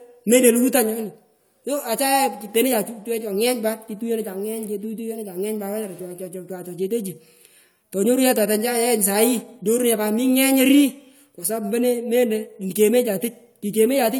melo luku tany nyona achaepo torecha tuch tany gheny pat ketuye necha gheny ketuyteyehecha gheny pat twacho chetehu tonyorunyi ye tetancha ye sai nyorunenyi pat mi gheny ori kwa sapu ompone melo kikemecha tach. Kikecja tuch